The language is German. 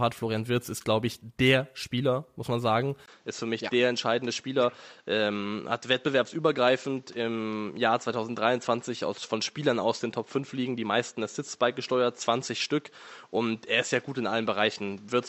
hat. Florian Wirtz ist, glaube ich, der Spieler, muss man sagen. Ist für mich ja. der entscheidende Spieler. Ähm, hat wettbewerbsübergreifend im Jahr 2023 aus, von Spielern aus den Top 5 liegen, die meisten Assist-Spike gesteuert, 20 Stück. Und er ist ja gut in allen Bereichen. Wirtz